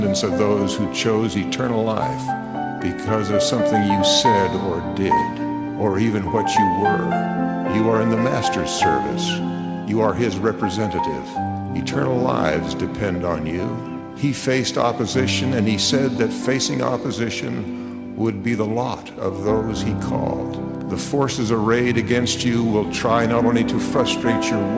of those who chose eternal life because of something you said or did, or even what you were. You are in the Master's service. You are his representative. Eternal lives depend on you he faced opposition, and he said that facing opposition would be the lot of those he called. The forces arrayed against you will try not only to frustrate your